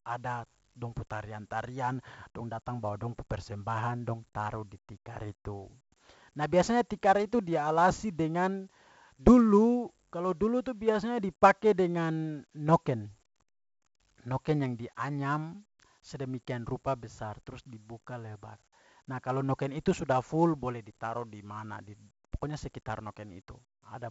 dong pu tarian-tarian, dong datang bawa dong pu persembahan, dong taruh di tikar itu. Nah, biasanya tikar itu dialasi dengan, dulu, kalau dulu tu biasanya dipake dengan noken. noken yang dianyam sedemikian rupa besar, terus dibuka lebar. Nah kalau noken itu sudah full boleh ditaruh di mana. Pokoknya sekitar noken itu, ada